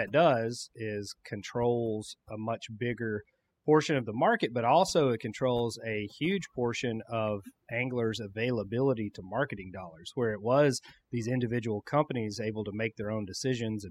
that does is controls a much bigger portion of the market, but also it controls a huge portion of anglers' availability to marketing dollars, where it was these individual companies able to make their own decisions and